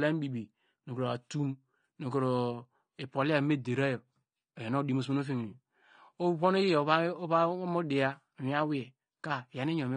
bibi atum nu kro ipoliya evom dera yor oyor nu diomu sume ehiine ovon iyor mu van mu diya mu iwin awei ka mi yaw iyor